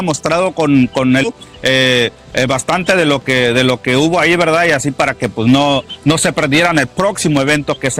mostrado con, el Eh, bastante de lo que de lo que hubo ahí, ¿verdad? Y así para que pues no, no se perdieran el próximo evento que se